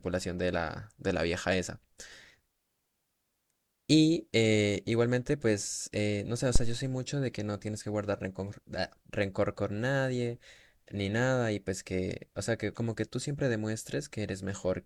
manipulación de la, de la vieja esa. Y eh, igualmente, pues, eh, no sé, o sea, yo soy mucho de que no tienes que guardar rencor, da- rencor con nadie, ni nada, y pues que, o sea, que como que tú siempre demuestres que eres mejor